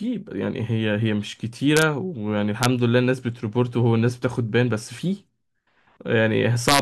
في يعني هي هي مش كتيرة ويعني الحمد لله الناس بتريبورت وهو الناس بتاخد بان بس في يعني صعب